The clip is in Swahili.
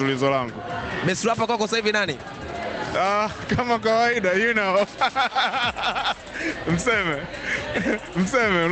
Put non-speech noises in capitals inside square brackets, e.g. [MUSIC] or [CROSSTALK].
tulizo langu. Best rapper kwako sasa hivi nani? Uh, kama kawaida you know. [LAUGHS] mseme mseme